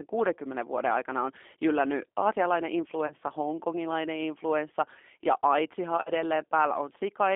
60 vuoden aikana on jyllännyt aasialainen influenssa, hongkongilainen influenssa ja aitsihan edelleen päällä on sika-influenssa,